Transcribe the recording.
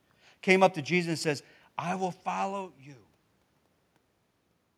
came up to Jesus and says, I will follow you.